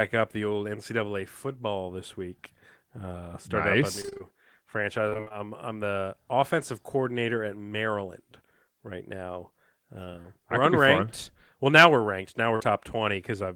up the old NCAA football this week. Uh, start nice. up a new franchise. I'm, I'm I'm the offensive coordinator at Maryland right now. Uh, we're unranked. Well, now we're ranked. Now we're top 20 because I've